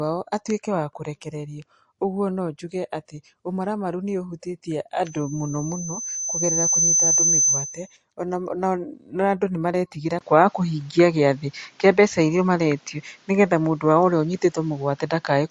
wao atuĩke wa kũrekererio. Ũguo no njuge, ũmaramaru nĩ ũhutĩtie andũ mũno, kũgerera kũnyita andũ mĩgwate, na andũ nĩ maretigira kwaga kũhingia gĩathĩ kĩa mbeca irĩa maretio nĩgetha mũndũ wao ũrĩa ũnyitĩtwo mĩgwate ndakae